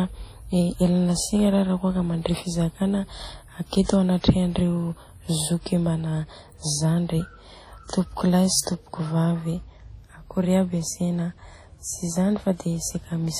ialana tsigny ara rakôa mandre fizakana eketo anatrehandreo zoky ambana zandry, tompoko lay sy tompoko vavy, akory aby antsena, tsy zany fa sekai misy